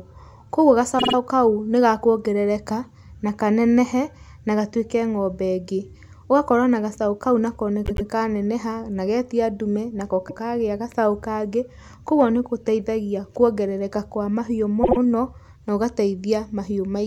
Kogwo gacau kau nĩ gakũongerereka na kanenehe na gatuĩke ngombe ĩngĩ. Ũgakora ona gacau kau nako nĩ kaneneha na getia ndume, nako kagĩa gacau kangĩ, kogwo nĩ gũteithagia kuongerereka kwa mahiũ mũno na ũgateithia mahiũ